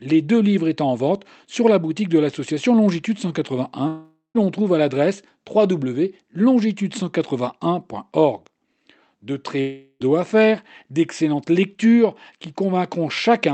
les deux livres étant en vente sur la boutique de l'association Longitude 181 l'on trouve à l'adresse www.longitude181.org de très cadeaux à faire, d'excellentes lectures qui convaincront chacun